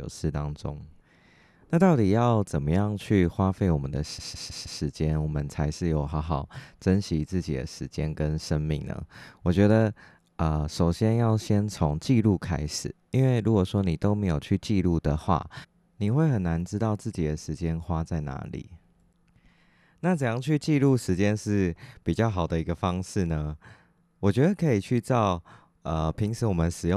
逝当中。那到底要怎么样去花费我们的时间，我们才是有好好珍惜自己的时间跟生命呢？我觉得，呃，首先要先从记录开始，因为如果说你都没有去记录的话，你会很难知道自己的时间花在哪里。那怎样去记录时间是比较好的一个方式呢？我觉得可以去照呃平时我们使用